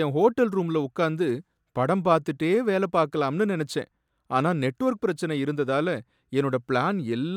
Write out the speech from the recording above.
என் hotel ரூம்ல உக்காந்து படம் பார்த்துட்டே வேலை பார்க்கலாம்னு நனைச்சேன், ஆனா நெட்வொர்க் பிரச்சனை இருந்ததால என்னோட பிளான்